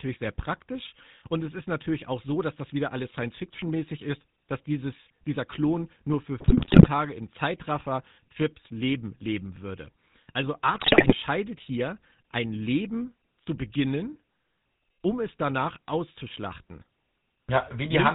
natürlich sehr praktisch und es ist natürlich auch so, dass das wieder alles Science-Fiction-mäßig ist, dass dieses, dieser Klon nur für 15 Tage im Zeitraffer Trips Leben leben würde. Also Archer entscheidet hier, ein Leben zu beginnen um es danach auszuschlachten. Ja, wie die nimmt